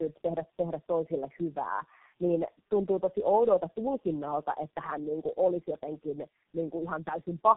tehdä, tehdä toisille hyvää, niin tuntuu tosi oudolta tulkinnalta, että hän niin kuin, olisi jotenkin niin kuin, ihan täysin